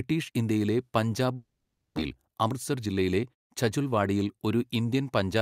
British ഇന്ത്യയിലെ പഞ്ചാബ് അമൃത്സർ ജില്ലയിലെ ഛജുൽവാഡിയിൽ ഒരു ഇന്ത്യൻ പഞ്ചാബി